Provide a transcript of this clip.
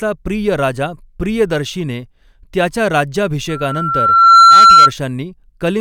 प्रिय राजा प्रियदर्शीने त्याच्या राज्याभिषेकानंतर आठ वर्षांनी